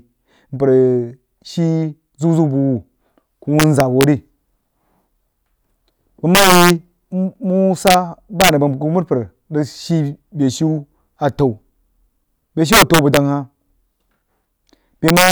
kuh wunzah wuh ri bəg mah yi muh sah bib a nəng bəg agumpər rig shii beshiu atisu besgiu atə’u abəg dang hah bəs